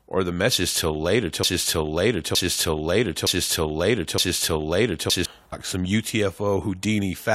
or The Message till later, till some UTFO, Houdini, Fat